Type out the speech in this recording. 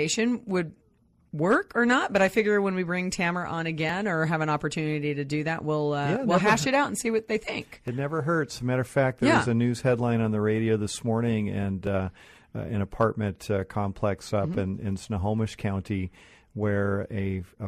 would work or not, but I figure when we bring Tamara on again or have an opportunity to do that, we'll uh, yeah, we'll hash it out and see what they think. It never hurts. Matter of fact, there yeah. was a news headline on the radio this morning, and uh, uh, an apartment uh, complex up mm-hmm. in, in Snohomish County where a, a